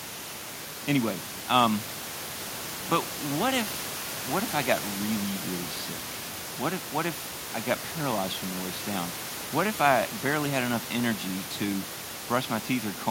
Anyway, um, but what if what if I got really, really sick? What if, what if I got paralyzed from the waist down? What if I barely had enough energy to brush my teeth or comb